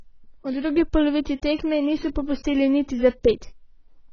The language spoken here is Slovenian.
V drugi polovici tekme niso popustili niti za ped.